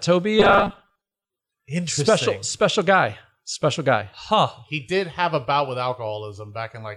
Toby, uh, Interesting. special special guy, special guy. Huh. He did have a bout with alcoholism back in like